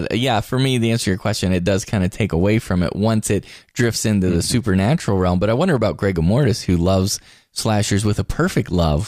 uh, yeah, for me, the answer to your question, it does kind of take away from it once it drifts into the mm-hmm. supernatural realm. But I wonder about Greg Mortis, who loves slashers with a perfect love